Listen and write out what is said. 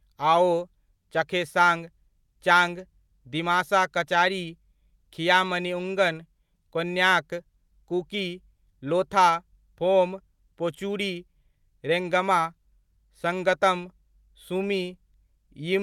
आओ, चखेसाङ्ग, चाङ्ग, दिमासा कचारी, खिआमनिउङ्गन, कोन्याक, कुकी, लोथा, फोम, पोचुरी, रेङ्गमा, सङ्गतम, सुमी,